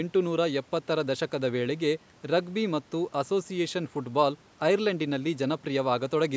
ಎಂಟುನೂರ ಎಪ್ಪತ್ತರ ದಶಕದ ವೇಳೆಗೆ, ರಗ್ಬಿ ಮತ್ತು ಅಸೋಸಿಯೇಷನ್ ಫುಟ್ಬಾಲ್ ಐರ್ಲೆಂಡಿನಲ್ಲಿ ಜನಪ್ರಿಯವಾಗತೊಡಗಿದ್ದವು.